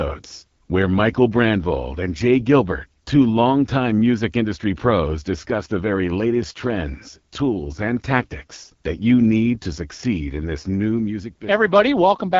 episodes, where Michael Brandvold and Jay Gilbert, two longtime music industry pros, discuss the very latest trends, tools, and tactics that you need to succeed in this new music business. Everybody, welcome